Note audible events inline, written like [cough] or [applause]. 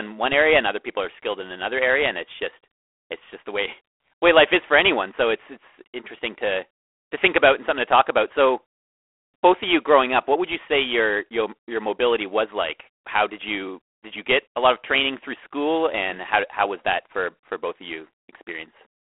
in one area and other people are skilled in another area and it's just it's just the way [laughs] way life is for anyone so it's it's interesting to to think about and something to talk about so both of you growing up what would you say your your your mobility was like how did you did you get a lot of training through school and how how was that for for both of you experience